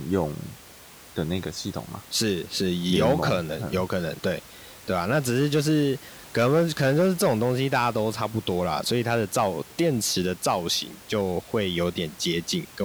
用的那个系统嘛。是是，有可能，有可能，对对吧？那只是就是可能，可能就是这种东西大家都差不多啦，所以它的造电池的造型就会有点接近，跟